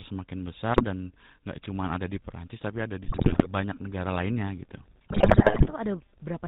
semakin besar dan nggak cuma ada di Perancis tapi ada di negara banyak negara lainnya gitu. Banyak negara lain tuh ada berapa